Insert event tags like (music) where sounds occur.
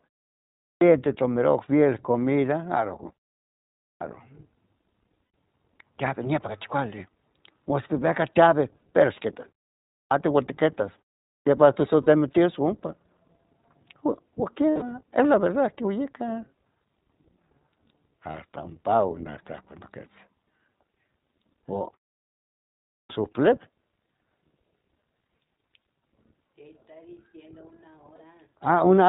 (unintelligible) fiel comida arogo, aro tianca nepa cachi cuali, mustla vica tiaveh pero ixtequeta mate uan tequetas sotepan hasta so tementias ompa uan, uan quemah es la verda quiuicah. Hasta pao no safa noquetz o noso poleve. Te esta dieciendo una hora, ah una hora